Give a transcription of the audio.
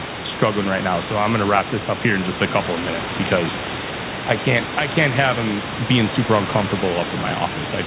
struggling right now, so I'm going to wrap this up here in just a couple of minutes because I can't I can't have him being super uncomfortable up in my office. I